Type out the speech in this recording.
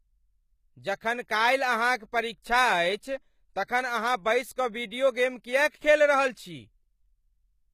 जखन काल्हि अहाँ क परीक्षा अछि तखन अहाँ बसि कऽ वीडियो गेम किएक खेल रहल छी?